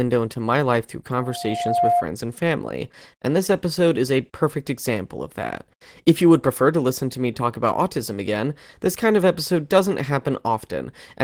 window into my life through conversations with friends and family, and this episode is a perfect example of that. If you would prefer to listen to me talk about autism again, this kind of episode doesn't happen often, and